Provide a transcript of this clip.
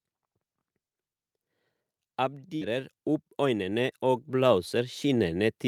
Abdi sperrer opp øynene og blåser kinnene